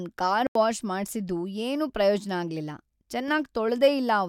Car wash ಮಾಡ್ಸಿದ್ದು ಏನೂ ಪ್ರಯೋಜ್ನ ಆಗ್ಲಿಲ್ಲ. ಚೆನಾಗ್‌ ತೊಳ್ದೇ ಇಲ್ಲ